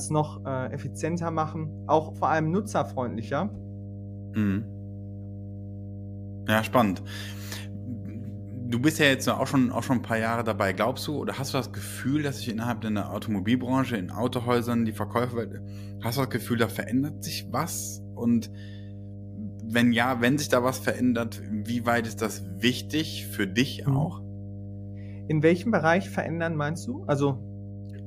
es noch äh, effizienter machen, auch vor allem nutzerfreundlicher. Mhm. Ja, spannend. Du bist ja jetzt auch schon, auch schon ein paar Jahre dabei. Glaubst du oder hast du das Gefühl, dass sich innerhalb der Automobilbranche, in Autohäusern, die Verkäufer, hast du das Gefühl, da verändert sich was? Und wenn ja, wenn sich da was verändert, wie weit ist das wichtig für dich mhm. auch? In welchem Bereich verändern meinst du? Also